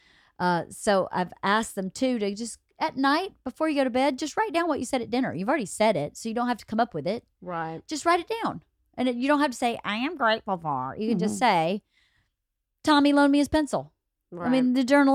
Uh, so I've asked them too to just at night before you go to bed, just write down what you said at dinner. You've already said it, so you don't have to come up with it. Right. Just write it down. And it, you don't have to say, I am grateful for. You can mm-hmm. just say, Tommy loaned me his pencil. Right. I mean, the journal